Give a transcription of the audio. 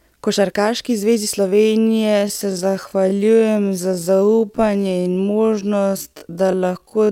Košarkarski zvezi Slovenije se zahvaljujem za zaupanje in možnost, da lahko